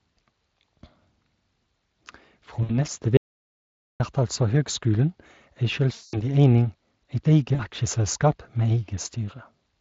Frå neste vert altså høgskulen ei sjølvstendig eining, eit eige aksjeselskap med eige styre.